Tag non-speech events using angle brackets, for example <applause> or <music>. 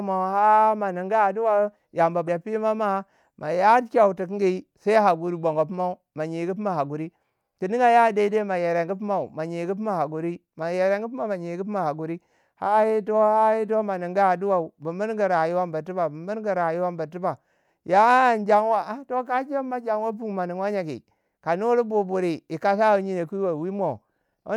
mo har mo ningu adduai Yamba dei pima ma <unintelligible> ma ya chewi tikingi, sai hakuri bono pimau. ma nyigu pima hakuri ti ninga ya daidai mo yerangu pimau. mo nyigu pima hakuri mo yerangu pima mo nyigu pima hakuri har ito- har ito ma ningu addua bu murungu rayuwa bur tiba bu murungu rayuwa bur tiba <unintelligible> ma janwa funu ma ningwa nye ki? ka nuri bwui buri yi kasangu nyeno ki yo. wi mo don